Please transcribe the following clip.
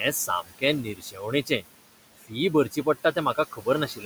हें सामकें निरशेवणेचें, फी भरची पडटा हें म्हाका खबर नाशिल्लें